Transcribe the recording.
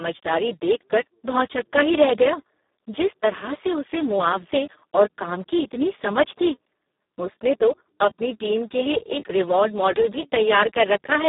समझदारी देखकर भौंचक्का ही रह गया, जिस तरह से उसे मुआवज़े और काम की इतनी समझ थी। उसने तो अपनी टीम के लिए एक रिवॉर्ड मॉडल भी तैयार कर रखा